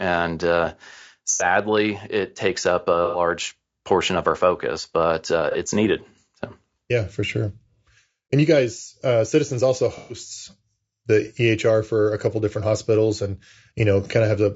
And, uh, sadly, it takes up a large portion of our focus, but uh, it's needed. So. Yeah, for sure. And you guys, uh, Citizens also hosts the EHR for a couple different hospitals, and you know, kind of have a,